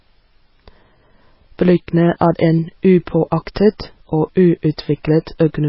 Bryggene er en upåaktet og uutviklet